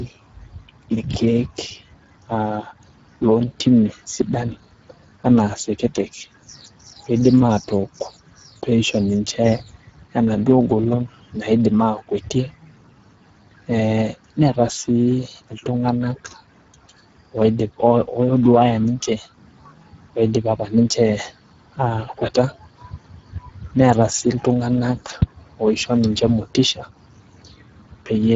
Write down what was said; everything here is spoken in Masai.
orkeek loo ntimk sidan anaa seketek neidim atook pee eisho ninche enaduo golon naidim aakuwetie, neeta sii iltunganak ooduaya ninche, oidim aatapal ninche aawaita neeta sii iltunganak oishoo ninche motisha peyie